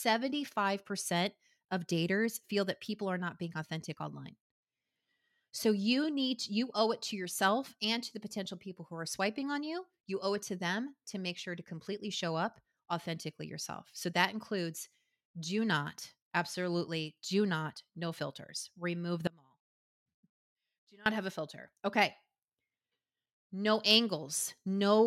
75% of daters feel that people are not being authentic online so you need you owe it to yourself and to the potential people who are swiping on you. You owe it to them to make sure to completely show up authentically yourself. So that includes do not, absolutely do not, no filters. Remove them not have a filter. Okay. No angles, no